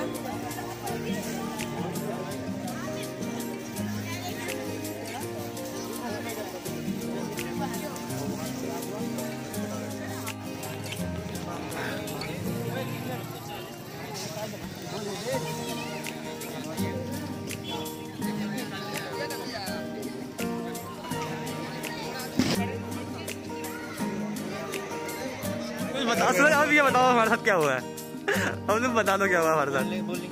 हैं बता असलम आप ये बताओ हमारे साथ क्या हुआ है हमने बता दो क्या हुआ हमारे साथ